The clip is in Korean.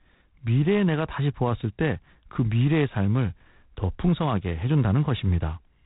미래의 내가 다시 보았을 때 그 미래의 삶을 더 풍성하게 해준다는 것입니다.